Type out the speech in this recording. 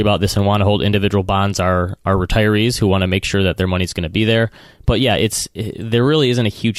about this and want to hold individual bonds are are retirees who want to make sure that their money's going to be there. But yeah, it's there really isn't a huge